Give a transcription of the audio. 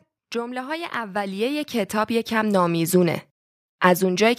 جمله های اولیه کتاب یکم نامیزونه. از اونجایی